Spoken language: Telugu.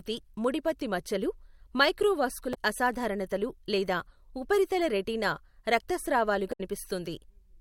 ముడిపత్తి మచ్చలు, మైక్రోవాస్కులర్ అసాధారణతలు లేదా ఉపరితల రెటీనా రక్తస్రావాలుగా కనిపిస్తుంది.